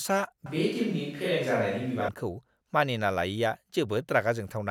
क'चआ बे टीमनि फेलें जानायनि बिबानखौ मानिना लायैआ जोबोद रागा जोंथावना!